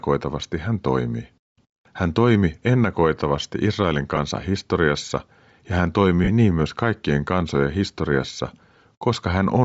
ennakoitavasti hän toimii. Hän toimi ennakoitavasti Israelin kansan historiassa ja hän toimii niin myös kaikkien kansojen historiassa, koska hän on